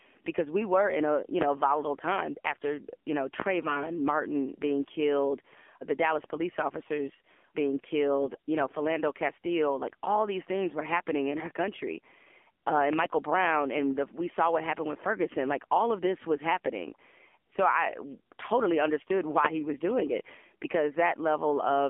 because we were in a you know volatile time after you know Trayvon Martin being killed, the Dallas police officers being killed, you know Philando Castile, like all these things were happening in our country, uh, and Michael Brown, and the, we saw what happened with Ferguson, like all of this was happening. So I totally understood why he was doing it because that level of